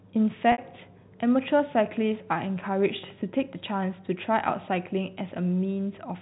in fact amateur cyclists are encouraged to take the chance to try out cycling as a means of